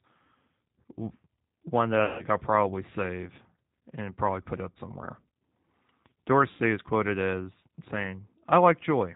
one that I I'll probably save and probably put up somewhere. Doris Day is quoted as saying, I like joy.